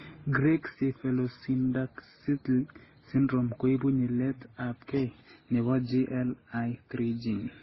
Greig cephalopolysyndactyly syndrome koibu nyilet ab gei nebo GLI3 gene